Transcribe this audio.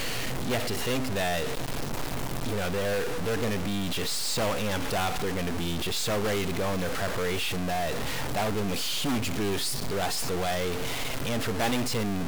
you have to think that you know they're they're going to be just so amped up they're going to be just so ready to go in their preparation that that'll give them a huge boost the rest of the way and for bennington